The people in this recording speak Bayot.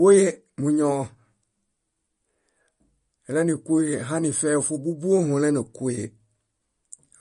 muñoo. Élanekuoye hani feho fóbubuõho olanokuoye.